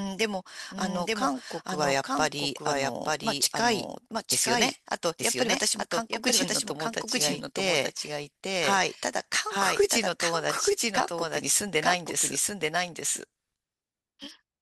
うん、でも、あの、韓国はやっぱり、あの、まあ、近いですよね。あと、やっぱり私も韓国人の友達がいて、はい。ただ、韓国人の友達、韓国に住んでないんです。